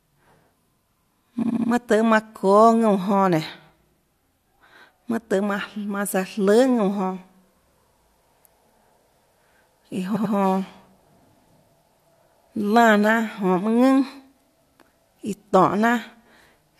ðuúnã jonã iã jonã lánã jnanà jonhå mønâ ðønà iã tónhå jnanàziaã